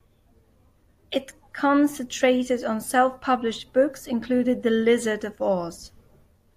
It concentrated on self-published books, including The Lizard of Oz.